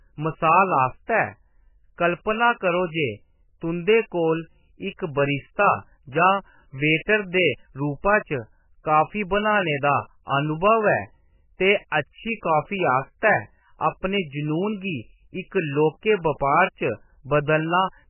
मसाल आस्तै, कल्पना करो जे तुंʼदे कोल इक बरिस्ता जां वेटर दे रूपा च कॉफी बनाने दा अनुभव ऐ ते अच्छी कॉफी आस्तै अपने जुनून गी इक लौह्‌‌‌के बपार च बदलना